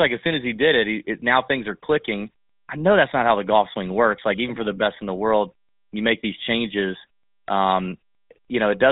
like as soon as he did it, he, it, now things are clicking. I know that's not how the golf swing works. Like, even for the best in the world, you make these changes. Um, you know, it doesn't